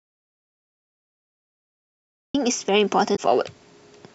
think it's very important forward